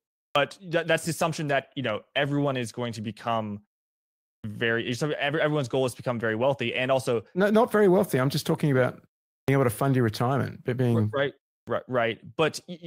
but th- that's the assumption that you know everyone is going to become very every, everyone's goal is to become very wealthy and also no, not very wealthy i'm just talking about being able to fund your retirement but being right right right but